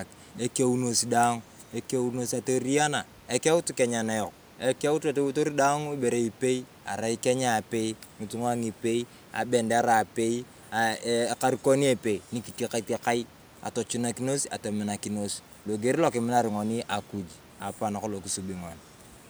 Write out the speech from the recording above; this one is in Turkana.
Ekeunos daang. Ekeunos atoriyana. Ekeutu kenya nayok. Ekeutu atoliwotor daang ibore ipei. Erai kenya apei ngitung’a ngipei abendera apei aaaeei ekarikon epei nikitikatikai atachunakinoj logeor loakiminar ngoni akuj nakolong kisubi ngoni.